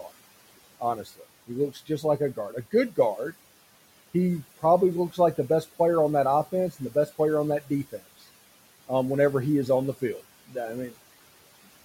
guard, honestly. He looks just like a guard, a good guard. He probably looks like the best player on that offense and the best player on that defense um, whenever he is on the field. I mean,